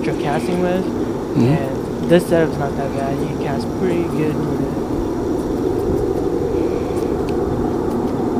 you're casting with. Mm -hmm. And this setup's not that bad. You cast pretty good